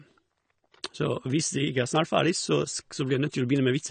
Så hvis det ikke er snart ferdig, så sk så blir jeg nødt til å begynne med vitser.